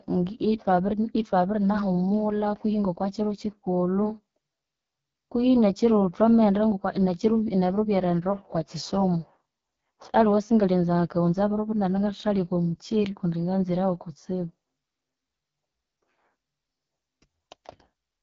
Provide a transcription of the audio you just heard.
ithwabiri ithwabirinahumulha kwihi ngokwakyiru kyikulhu kwihi nekyiru thwamaghenda nebiru byerighendera kwakyisomo. Aliwe singalyanza ngakawunza biru binene ngathithalya okwamukyeri kundi nganzirewu kutsibu